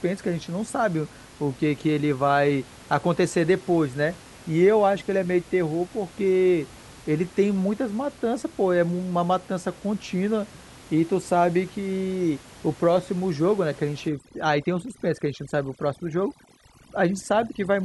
que a gente não sabe o, o que que ele vai acontecer depois, né? E eu acho que ele é meio terror porque ele tem muitas matanças, pô, é uma matança contínua e tu sabe que o próximo jogo, né, que a gente, aí tem um suspense que a gente não sabe o próximo jogo, a gente sabe que vai